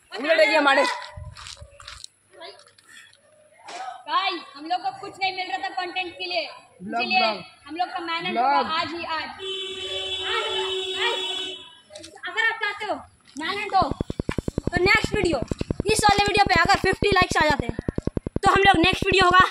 guys हम लोग को कुछ नहीं मिल रहा था कंटेंट के लिए इसीलिए हम लोग का मेहनत होगा आज ही आज अगर आप चाहते हो मेहनत हो तो नेक्स्ट वीडियो तो इस वाले वीडियो पे अगर 50 लाइक्स आ जाते हैं तो हम लोग नेक्स्ट वीडियो होगा